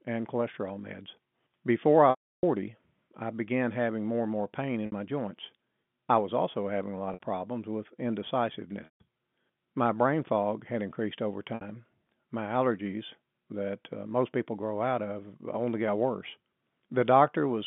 and cholesterol meds. Before I 40, I began having more and more pain in my joints. I was also having a lot problems with indecisiveness. My brain fog had increased over time. My allergies, that uh, most people grow out of, only got worse the doctor was